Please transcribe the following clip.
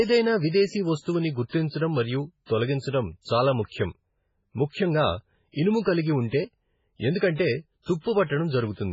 ఏదైనా విదేశీ వస్తువుని గుర్తించడం మరియు తొలగించడం చాలా ముఖ్యం, ముఖ్యంగా ఇనుము కలిగి ఉంటే, ఎందుకంటే తుప్పు పట్టడం జరుగుతుంది.